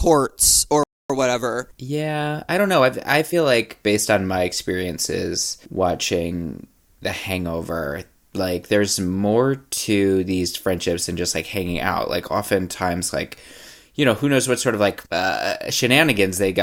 courts or whatever. Yeah, I don't know. I, I feel like based on my experiences watching The Hangover, like there's more to these friendships than just like hanging out. Like oftentimes like you know, who knows what sort of like uh, shenanigans they